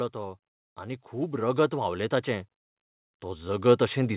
तो आनी खूब रगत व्हांवलें ताचें. तो जगत अशें दिसना